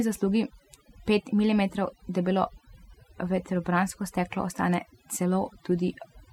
zaslugi pet milimetrov debelo vetrobransko steklo ostane celo tudi